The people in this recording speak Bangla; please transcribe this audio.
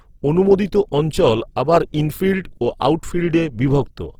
অনুমোদিত অঞ্চল আবার 'ইনফিল্ড' ও 'আউটফিল্ডে' বিভক্ত।